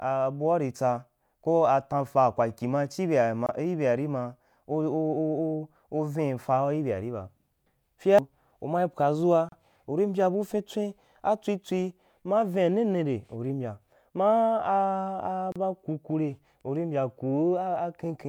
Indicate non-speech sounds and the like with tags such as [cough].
a buauri tsa ko atanfa kwakyin ma chi beari ma u u u u vin fau ibeari ba, fyea umui puadua uri mbya bu fintswi atswi tswi tswi maa vilan nini re uni mbya ma [hesitation] baa ku ku re uri mbya ku aken ken